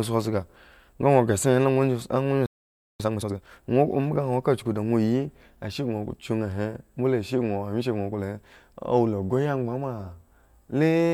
si zga nga ŋwo ghre esson nyre la ŋuro onyi si angbaŋ si nga ŋwo bhga nhaka chuku da nwo yi ashe gno kyu nha he mbole ashe wyenshe gŋo klo nha he awo la khro ayi angban ma le